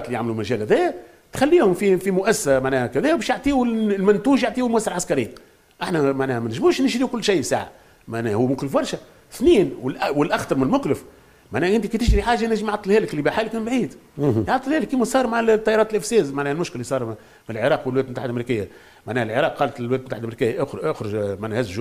اللي يعملوا المجال هذا تخليهم في في مؤسسه معناها كذا باش يعطيوا المنتوج يعطيوا مؤسسه عسكريه احنا معناها ما نجموش نشريو كل شيء ساعه معناها هو مكلف برشا اثنين والاخطر من المكلف معناها انت كي تشري حاجه نجم نعطلها لك اللي باعها لك من بعيد نعطلها لك كيما صار مع الطيارات الاف 16 معناها المشكل اللي صار في العراق والولايات المتحده الامريكيه معناها العراق قالت للولايات المتحده الامريكيه اخرج معناها هز